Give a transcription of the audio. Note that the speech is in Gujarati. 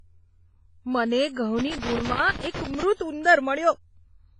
મને ઘઉંની ગુણમાં એક મૃત ઉંદર મળ્યો.